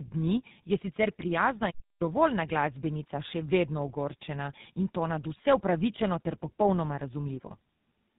dni, je sicer prijazna dobrovoljna glasbenica še vedno ogorčena, in to nadvse upravičeno ter popolnoma razumljivo.